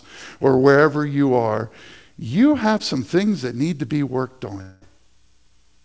or wherever you are, you have some things that need to be worked on.